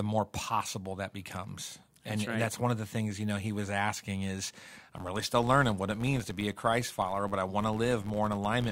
more possible that becomes. And that's, right. that's, one of the things, you know, he was asking is I'm really still learning what it means to be a Christ follower, but I want to live more in alignment